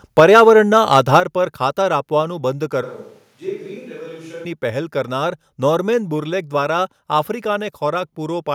પર્યાવરણના આધાર પર ખાતર આપવાનું બંધ કરવું જે ગ્રિન રિવોલ્યુશનની પહેલ કરનાર નોરમેન બુરલેગ દ્વારા આફ્રિકાને ખોરાક પૂરો